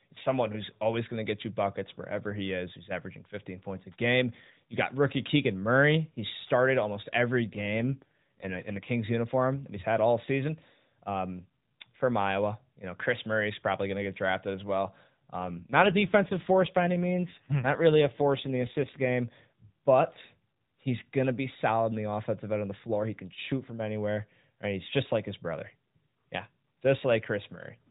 He's someone who's always going to get you buckets wherever he is, who's averaging 15 points a game. You got rookie Keegan Murray. He's started almost every game in a, in a Kings uniform that he's had all season um, from Iowa. You know, Kris Murray's probably going to get drafted as well. Um, not a defensive force by any means, hmm. not really a force in the assist game, but he's going to be solid in the offensive end on the floor. He can shoot from anywhere. Right? He's just like his brother. Yeah. Just like Kris Murray.